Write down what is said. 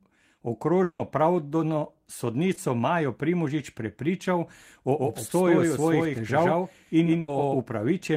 okrožno pravdno sodnico Majo Primožič prepričal o obstoju svojih težav in o upravičenosti